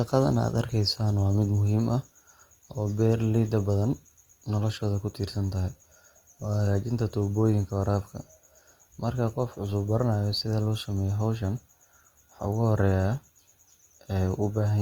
shaqadhan aad arkaysan wa midh muxiim ah oo berlayda badhan noloshoda kutirsantahay , marka gof cusub u baranayo sidha losameyo howshaan waxa oguhorrya uu ubahanyahay